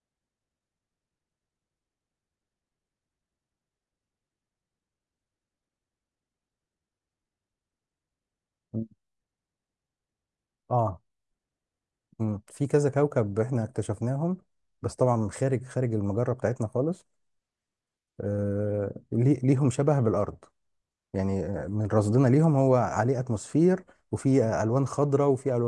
اه مم. في كذا كوكب احنا اكتشفناهم بس طبعا خارج خارج المجرة بتاعتنا خالص آه لي- ليهم شبه بالأرض يعني آه، من رصدنا ليهم هو عليه اتموسفير وفي ألوان خضراء وفي ألوان